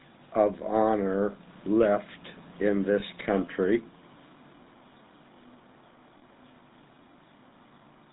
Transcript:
of honor left in this country?